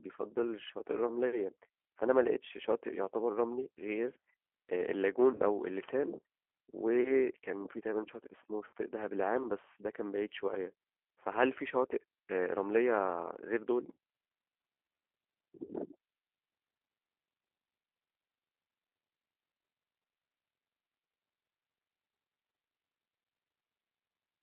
بيفضل الشواطئ الرملية فانا ما لقيتش شاطئ يعتبر رملي غير آه، اللاجون او اللسان وكان في تقريبا شاطئ اسمه شاطئ دهب العام بس ده كان بعيد شوية فهل في شواطئ آه، رملية غير دول؟